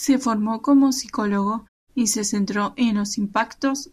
Se formó como psicólogo y se centró en los impactos